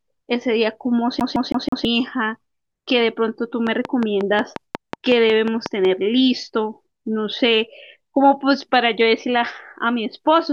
ese día cómo se maneja, que de pronto tú me recomiendas que debemos tener listo, no sé, como pues para yo decirle a, a mi esposo,